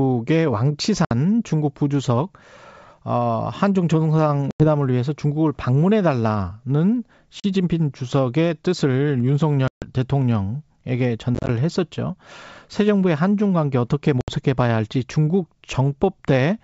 왕치산 중국 부주석 어, 한중 정상 회담을 위해서 중국을 방문해 달라는 시진핑 주석의 뜻을 윤석열 대통령에게 전달을 했었죠. 새 정부의 한중 관계 어떻게 모색해 봐야 할지 중국 정법대